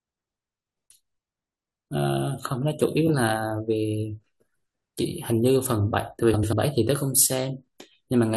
Ờ, không nó chủ yếu là về chị hình như phần bảy tại vì phần 7 thì tớ không xem nhưng mà nghe